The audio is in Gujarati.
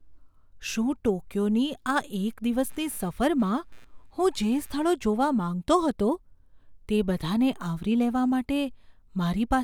શું ટોક્યોની આ એક દિવસની સફરમાં હું જે સ્થળો જોવા માંગતો હતો તે બધાંને આવરી લેવા માટે મારી